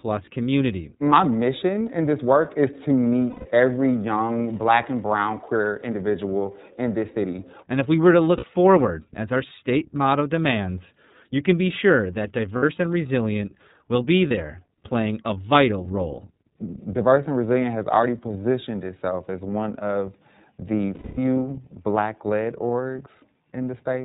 plus community. My mission in this work is to meet every young black and brown queer individual in this city. And if we were to look forward, as our state motto demands, you can be sure that diverse and resilient will be there playing a vital role. Diverse and Resilient has already positioned itself as one of the few black led orgs in the state